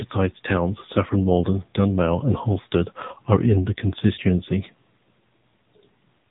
market towns, Saffron Walden, Dunmow and Halstead are in the constituency.